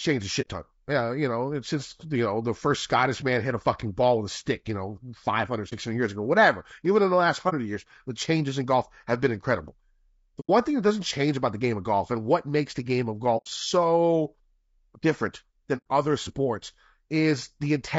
changed a shit ton. Yeah, you know, it's you know, the first Scottish man hit a fucking ball with a stick, you know, 500, 600 years ago, whatever. Even in the last 100 years, the changes in golf have been incredible. The one thing that doesn't change about the game of golf and what makes the game of golf so different than other sports is the